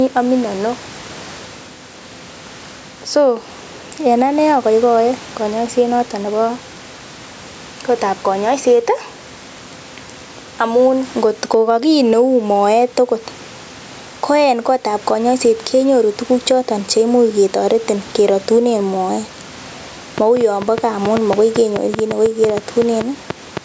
omin ano so en anee agoigoe konyoiset noton nebo kotab konyoiset amun ngotko ko kiy neuu moeet okot ko en kotab konyoiset kenyoru tuguk choton cheimuch ketoretin kerotunen moet mou yon bo gaa amun makoi kenyor kiy nekirotunen